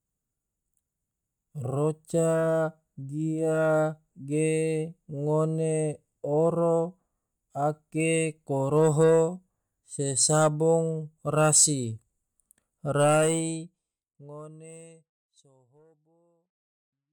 Roca gia ge ngone oro ake koroho se sabong rasi, rai ngone so hobo